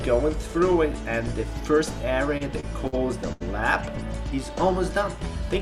going through it and the first area that calls the lab is almost done. Thank